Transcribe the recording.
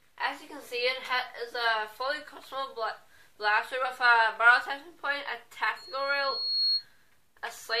As you can see, it is a fully customizable blaster with a barrel attachment point, a tactical rail, a